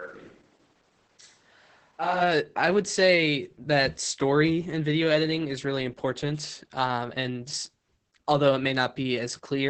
Uh, I would say that story and video editing is really important. Um, and although it may not be as clear